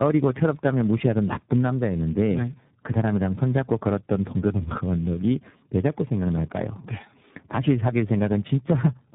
어리고 철없다며 무시하던 나쁜 남자였는데 네. 그 사람이랑 손잡고 걸었던 동교동그 언덕이 왜 자꾸 생각날까요? 네. 다시 사귈 생각은 진짜